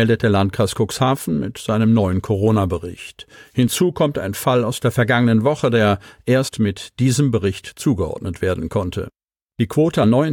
meldet der Landkreis Cuxhaven mit seinem neuen Corona-Bericht. Hinzu kommt ein Fall aus der vergangenen Woche, der erst mit diesem Bericht zugeordnet werden konnte. Die Quote an